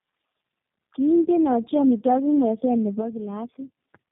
kiintenochi amitwogik meset nebo glasit